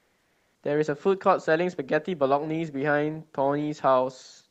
there is a food court selling Spaghetti Bolognese behind Toney's house